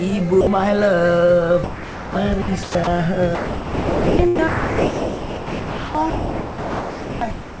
Ibu my love, Marisa. Aku dibeliin guys, mehong kalau aku sendiri nggak